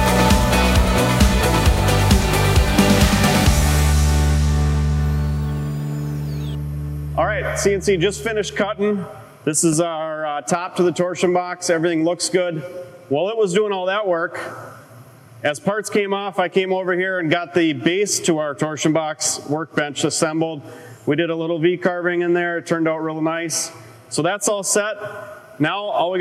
CNC just finished cutting. This is our uh, top to the torsion box. Everything looks good. While it was doing all that work, as parts came off, I came over here and got the base to our torsion box workbench assembled. We did a little V-carving in there. It turned out real nice. So that's all set. Now all we